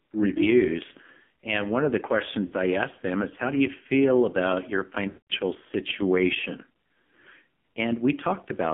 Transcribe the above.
reviews. And one of the questions I asked them is how do you feel about your financial situation? And we talked about